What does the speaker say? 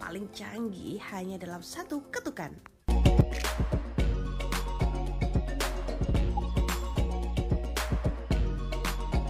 paling canggih hanya dalam satu ketukan.